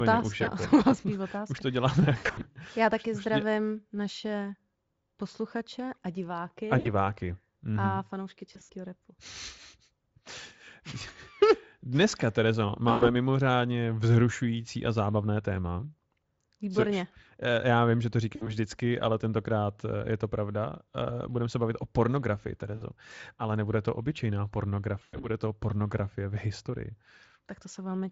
otázka. už. Jako, už to děláme. Jako, Já taky zdravím dě... naše posluchače a diváky. A diváky. Mm-hmm. A fanoušky českého repu. Dneska, Terezo, máme Aha. mimořádně vzrušující a zábavné téma. Výborně. Což, eh, já vím, že to říkám vždycky, ale tentokrát eh, je to pravda. Eh, budeme se bavit o pornografii, Terezo. Ale nebude to obyčejná pornografie, bude to pornografie v historii. Tak to se velmi